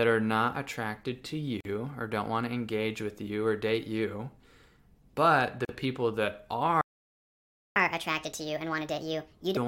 are not attracted to you or don't want to engage with you or date you? But the people that are attracted to you and want to date you, you don't